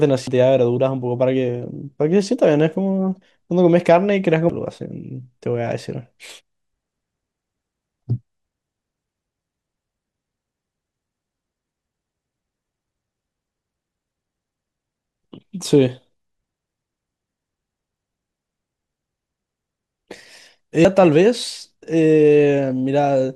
tener cierta cantidad de verduras un poco para que, para que se sienta bien. ¿no? Es como cuando comes carne y quieres acompañar algo, así, te voy a decir. Sí. Eh, tal vez. eh, mira,